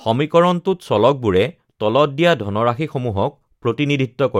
সমীকৰণটোত চলকবোৰে তলত দিয়া ধনৰাশিসমূহক প্ৰতিনিধিত্ব